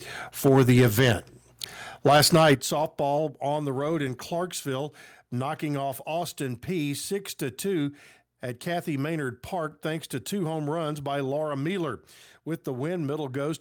for the event. Last night, softball on the road in Clarksville, knocking off Austin Peay 6 to 2 at Cathi Maynard Park thanks to two home runs by Laura Mueller. With the win, Middle goes